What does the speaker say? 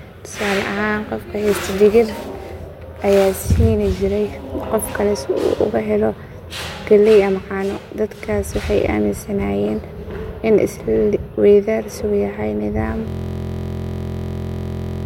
tusaale ahaan qof haysta digir ayaa siin jiray qof kale si uu uga helo galley ama caano. Dadkaasi waxay aaminsanaayeen in isweydaarsigu yahay nidaam